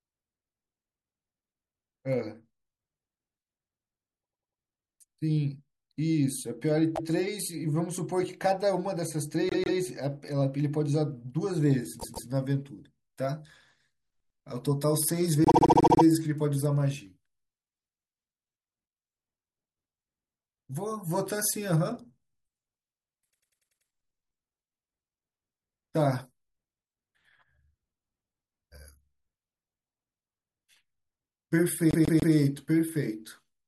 ah, Sim, isso. É pior de três, e vamos supor que cada uma dessas três, a- ela, ele pode usar duas vezes na aventura, tá? Ao total, seis vezes que ele pode usar magia. Vou, vou tá assim, aham. Tá, perfeito, perfeito.